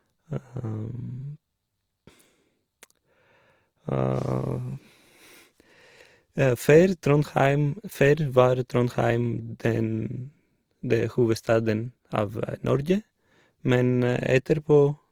før Trondheim Før var Trondheim den det hovedstaden av Norge, men etterpå